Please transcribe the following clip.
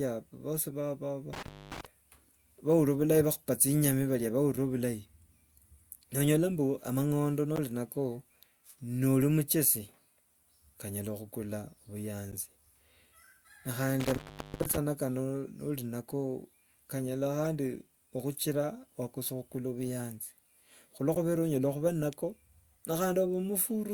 bhosi ba- baurira bhulai bhakhupa chinyami bhaurira bhulai. Nonyola mbu amang'ondo nori nako nori muchesi, kanyala khukula obuyanzi khandi kachana kano nori nako kanyala khuchira wakosa khukula obuyanzi khulokhuba onyala khuba nako khandi noba omufuru